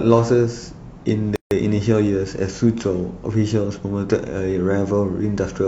losses in the initial years as Suzhou officials promoted A rival industrial